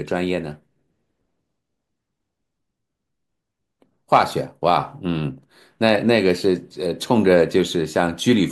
专业呢？化学，哇，嗯，那那个是呃冲着就是像居里